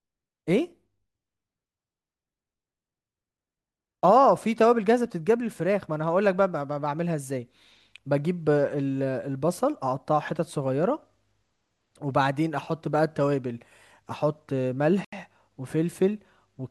ايه اه في توابل جاهزة بتتجاب للفراخ ما انا هقول لك بقى ب- ب- بعملها ازاي بجيب آه، ال- البصل اقطعه حتت صغيرة وبعدين احط بقى التوابل احط آه، ملح وفلفل